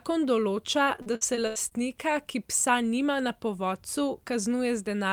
Zakon določa, da se lastnika, ki psa nima na povodcu, kaznuje z